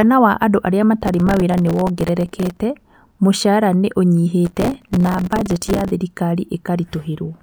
wa andũ arĩa matarĩ mawĩra nĩ wongererekete, mũcara nĩ ũnyihĩte, na badgeti ya thirikari ĩkaritũhĩrwo.